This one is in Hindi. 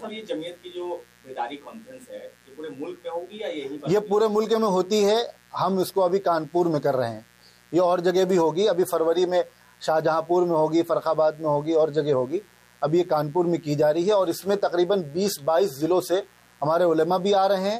साहब ये जमीयत की जो बेदारी कॉन्फ्रेंस है ये पूरे मुल्क में होगी या यही ये पूरे मुल्क में होती है हम इसको अभी कानपुर में कर रहे हैं ये और जगह भी होगी अभी फरवरी में शाहजहांपुर में होगी फरखाबाद में होगी और जगह होगी अभी ये कानपुर में की जा रही है और इसमें तकरीबन 20-22 ज़िलों से हमारे उलमा भी आ रहे हैं